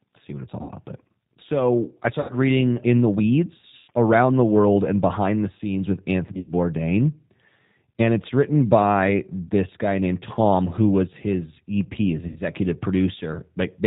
see what it's all about. But so I started reading In the Weeds, Around the World, and Behind the Scenes with Anthony Bourdain. And it's written by this guy named Tom, who was his EP, his executive producer, like